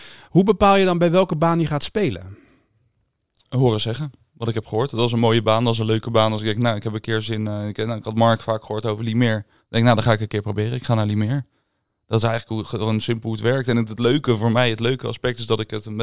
Hoe bepaal je dan bij welke baan je gaat spelen? Horen zeggen. Wat ik heb gehoord. Dat is een mooie baan, dat is een leuke baan. Als ik denk, nou, ik heb een keer zin. Uh, ik, had Mark vaak gehoord over Limeer. Ik denk, nou, dan ga ik een keer proberen. Ik ga naar Limeer. Dat is eigenlijk hoe, gewoon simpel hoe het werkt. En het, het, leuke voor mij, het leuke aspect is dat ik het met,